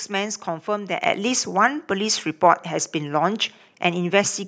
spokesman confirmed that at least one police report has been lodged and investigations